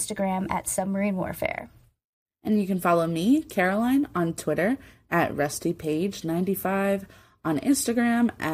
Instagram at submarine warfare. And you can follow me, Caroline, on Twitter at rustypaige95, on Instagram at